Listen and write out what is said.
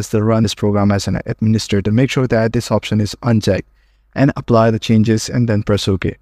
the run this program as an administrator. Make sure that this option is unchecked and apply the changes and then press OK.